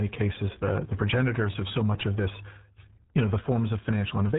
cases the the progenitors of so much of this, you know, the forms of financial